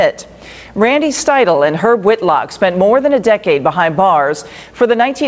Randy Steidl and Herb Whitlock spent more than a decade behind bars for the